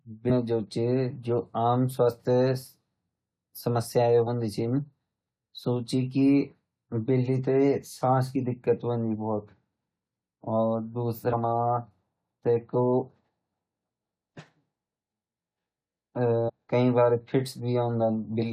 बिल्ली ते सांस की दिक्कत हुन्दी बहुत कई बार फिट्स भी